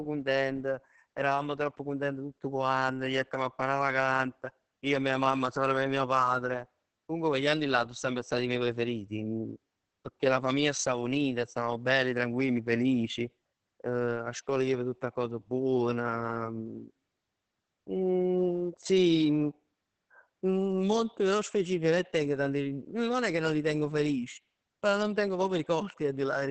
cuntent, eravamo tropp cuntent tutt quant, jettm 'a fa na vacanza, ij, mia mamma, sorm e mio padre. Comunque quegli anni là so semp stati i miei preferiti, pecchè la famiglia stava unita, stavamo belli tranquilli felici, 'a scol jev tutt cos buon. Sì molti nello specifico nun 'e teng tant, nun è 'ca non li tengo felici, però non tengo proprio ricordi a dì la